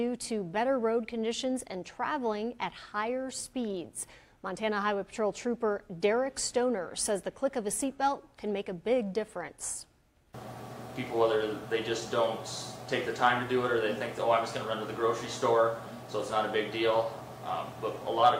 due to better road conditions and traveling at higher speeds. Montana Highway Patrol Trooper Derek Stoner says the click of a seatbelt can make a big difference. People, whether they just don't take the time to do it or they think, oh, I'm just going to run to the grocery store, so it's not a big deal um, but a lot of